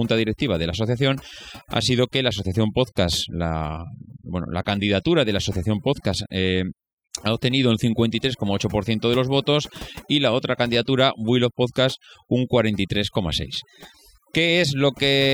junta directiva de la asociación, ha sido que la asociación podcast, la, bueno, la candidatura de la asociación podcast, eh, ha obtenido un 53,8% de los votos y la otra candidatura, Will of Podcast, un 43,6%. ¿Qué es lo que